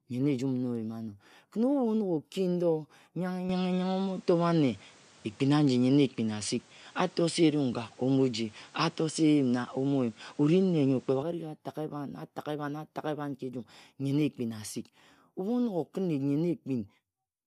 Nyen ejum na ajima ano. Nong we onogho oki ndo nyanghe- nyanghe omatob anne, ekpin aji nyen ekpin azik. Ato se eru-nga, omoji. Ato se eyum nna, omo-yi Ori nne nyo kpe bhagering atak ebhan, atak ebhan ka ejum. nyen ekpik azik obhu onoghokim nyen ekpin